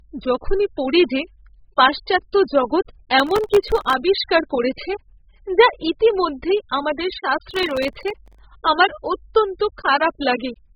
যখনই পড়ি যে পাশ্চাত্য জগত এমন কিছু আবিষ্কার করেছে যা ইতিমধ্যেই আমাদের শাস্ত্রে রয়েছে, আমার অত্যন্ত খারাপ লাগে।